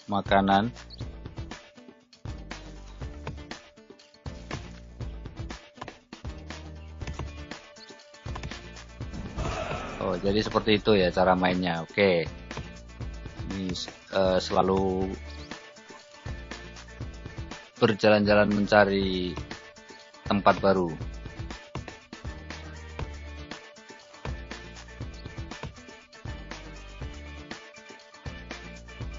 makanan jadi seperti itu ya cara mainnya. Oke. Ini uh, selalu berjalan-jalan mencari tempat baru.